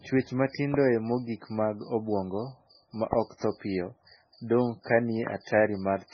Chuech matindoe mogik mag obuongo, ma ok thoo mapiyo, dong' ka nie atari mar